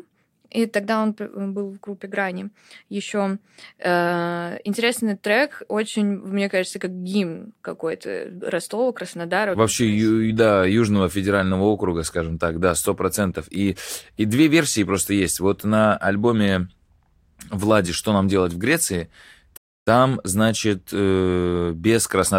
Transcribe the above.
И тогда он э, был в группе Грани. Еще э, интересный трек, очень, мне кажется, как гимн какой-то Ростова, Краснодара. Вообще, ю, да, Южного федерального округа, скажем так, да, сто процентов. И, и две версии просто есть. Вот на альбоме Влади «Что нам делать в Греции» там, значит, э, без